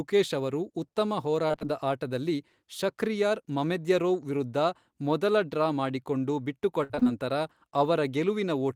ಗುಕೇಶ್ ಅವರು ಉತ್ತಮ ಹೋರಾಟದ ಆಟದಲ್ಲಿ ಶಖ್ರಿಯಾರ್ ಮಮೆದ್ಯರೋವ್ ವಿರುದ್ಧ ಮೊದಲ ಡ್ರಾ ಮಾಡಿಕೊಂಡು ಬಿಟ್ಟುಕೊಟ್ಟ ನಂತರ ಅವರ ಗೆಲುವಿನ